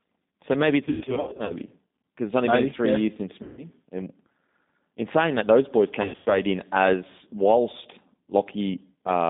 So maybe it's a bit too early, maybe because it's only Maybe, been three yeah. years since Smithy and in saying that, those boys came straight in as whilst Lockie, uh,